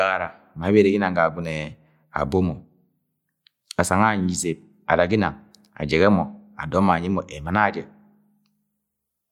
agagara ma abere ginang ga Agwagune abo mo, asang yẹ anyi izeb ma ada ginang ajege mọ adọm mọ anyimo emɨnẹ ajẹ